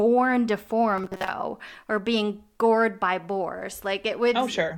born deformed, though, or being gored by boars. Like it would. Oh, sure.